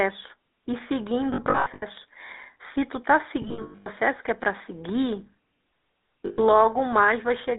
e seguindo o processo. Se tu tá seguindo o processo que é para seguir, logo mais vai chegar